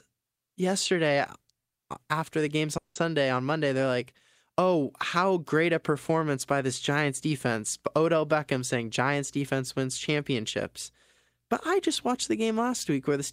yesterday after the games Sunday on Monday. They're like, "Oh, how great a performance by this Giants defense!" But Odell Beckham saying Giants defense wins championships. But I just watched the game last week where the